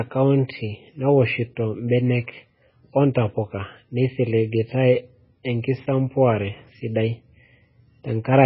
kaunti newoshito benek o ntapuka neisiligitai enkisampuare sidai tenkaraki